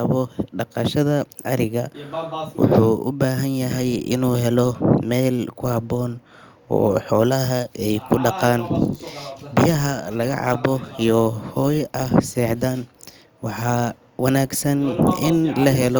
dhaqashada ariga wuxuu u baahan yahay inuu helo meel ku habboon oo xoolaha ay ku daaqaan, biyaha laga cabo iyo hoy ay seexdaan. Waxaa wanaagsan in la helo